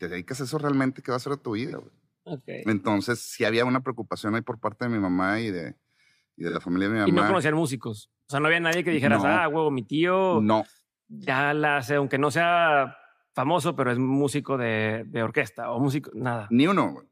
te dedicas a eso realmente, ¿qué va a ser de tu vida, güey? Entonces sí había una preocupación ahí por parte de mi mamá y de, la familia de mi mamá. Y no conocían músicos. O sea, no había nadie que dijera, ah, huevo, mi tío. No. Ya la hace, aunque no sea famoso, pero es músico de, de orquesta o músico, nada. Ni uno, güey.